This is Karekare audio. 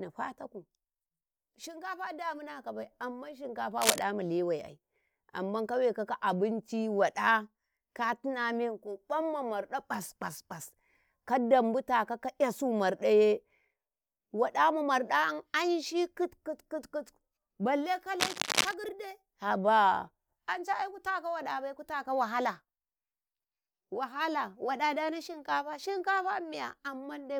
fatakau, shinkafa damina kabai amman shinkafa waɗama lewe'ai amman kawe kaka abinci, waɗa ka tuna meku ƃamma marɗau ƃas-ƃas-ƃas ka damibutakau marɗa'am anshi kit-kit-kit-kit balle kale tagirde haba ance ai kutaka waɗabai kutaka wahala, wahala waɗa dana shinkafa, shinkafa ma miya ammandai